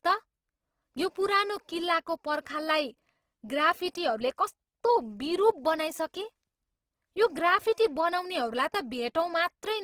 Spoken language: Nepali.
त, यो पुरानो किल्लाको पर्खाललाई ग्राफिटीहरूले कस्तो बिरुप बनाइसके! यो ग्राफिटी बनाउनेहरूलाई त भेटौँ मात्रै